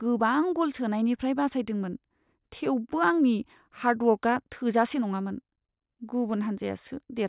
गोबां गल सोनायनिफ्राय बासायदोंमोन, थेवबो आंनि हार्ड वर्कआ थोजासे नङामोन, गुबुन हान्जायासो